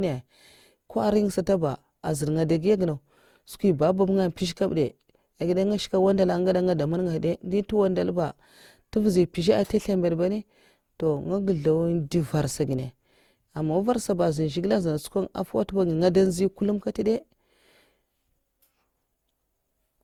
gina ko nringa sata ba azyin nga dei giya ginne kw' skwi babba nga an mpeza kabide' ah gèda nga shkè wandala nga gada n nga dwo man nga had' de? Ndi ntu wandala ba ntevuzhi mpeza ah nta slumbwoda bane, ntoh nga ga nzlew'n' duo varh'sa ginne ama var sa ba azin zhigile zunna nchukwan afuwa nteva aginne nga dwo nzyi kulu nkat'de.